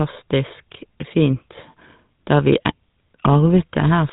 fantastisk fint da vi e arvet det her